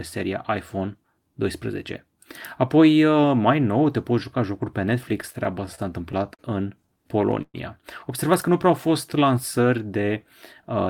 seria iPhone 12. Apoi, uh, mai nou, te poți juca jocuri pe Netflix, treaba s-a întâmplat în Polonia. Observați că nu prea au fost lansări de uh,